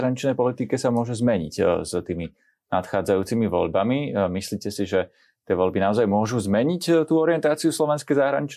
zahraničnej politike sa môže zmeniť e, s tými nadchádzajúcimi voľbami. Myslíte si, že tie voľby naozaj môžu zmeniť tú orientáciu slovenskej zahraničnej